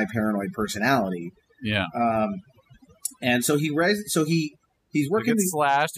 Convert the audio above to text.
paranoid personality. Yeah. Um, and so he rises. so he he's working he the- slashed.